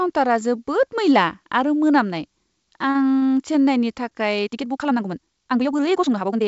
काउन्टारआ जोबोद मैला आरो मोनामनाय! आं चेन्नाईनि थाखाय टिकेट बुक खालामनांगौमोन, आं बैयाव बोरै गसंनो हाबावगोन दे!